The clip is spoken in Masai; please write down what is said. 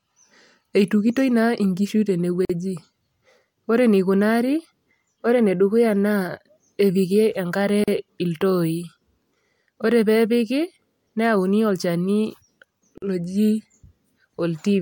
Eitukitoi naa inkishu teinewueji, ore eneikunaari, ore ene dukuya naa epiki enkare iltooi, ore pee epiki neauni olchani loji oltiip,